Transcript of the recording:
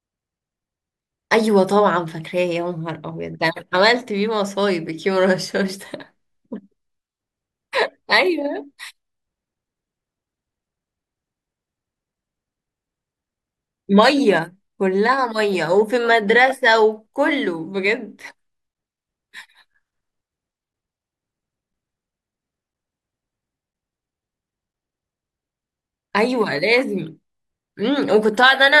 ايوه طبعا فاكراه يا نهار ابيض ده انا عملت بيه مصايب الكيمو رشاش ده ايوه ميه كلها ميه وفي المدرسه وكله بجد ايوه لازم امم وكنت اقعد انا